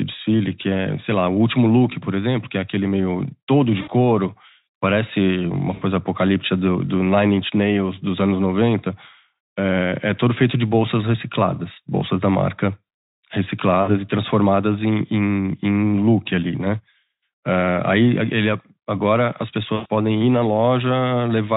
desfile, que é, sei lá, o último look, por exemplo, que é aquele meio todo de couro, parece uma coisa apocalíptica do, do Nine Inch Nails dos anos 90, é, é, todo feito de bolsas recicladas, bolsas da marca recicladas e transformadas em, em, em look ali, né? É, aí ele agora as pessoas podem ir na loja, levar